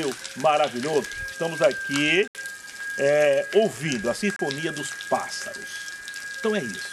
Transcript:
maravilhoso. Estamos aqui é, ouvindo a Sinfonia dos Pássaros. Então é isso.